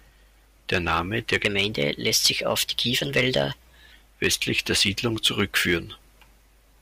Der Name der Gemeinde lässt sich auf die Kiefernwälder westlich der Siedlung zurückführen.